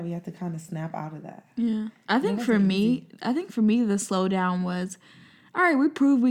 we have to kind of snap out of that. Yeah. I think for easy. me, I think for me, the slowdown was all right, we proved we